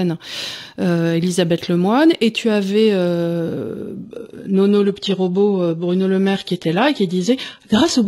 euh, Elisabeth Lemoine, et tu avais Nono le petit robot, Bruno Le Maire, qui était là et qui disait Grâce au